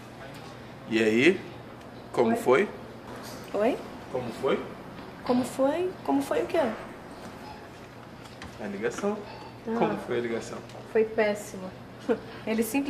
E aí? Como Oi? foi? Oi? Como foi? Como foi? Como foi o quê? A ligação. Ah, Como foi a ligação? Foi péssima. Ele